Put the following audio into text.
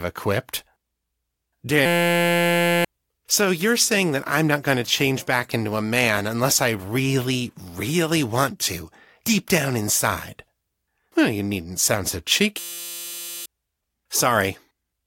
quipped. Danny So you're saying that I'm not going to change back into a man unless I really, really want to, deep down inside. Well, you needn't sound so cheeky Sorry,